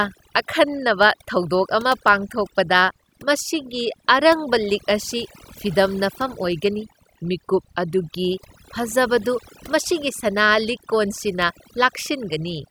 ꯑꯈꯟꯅꯕ ꯊꯧꯗꯣꯛ ꯑꯃ ꯄꯥꯡꯊꯣꯛꯄꯗ ꯃꯁꯤꯒꯤ ꯑꯔꯪꯕ ꯂꯤꯛ ꯑꯁꯤ ꯐꯤꯗꯝꯅꯐꯝ ꯑꯣꯏꯒꯅꯤ, ꯃꯤꯀꯨꯞ ꯑꯗꯨꯒꯤ ꯐꯖꯕꯗꯨ ꯃꯁꯤꯒꯤ ꯁꯅꯥ ꯂꯤꯛꯀꯣꯟꯁꯤꯅ ꯂꯥꯛꯁꯤꯟꯒꯅꯤ ꯫